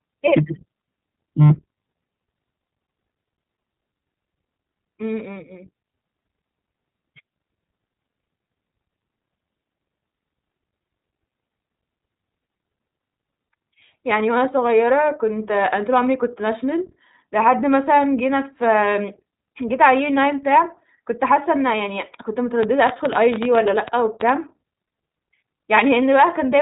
م-م-م. يعني وانا صغيرة كنت انا طول عمري كنت ناشونال لحد مثلا جينا في جيت على يير 9 بتاع كنت حاسة ان يعني كنت مترددة ادخل اي جي ولا لأ وبتاع يعني ان بقى كان دايما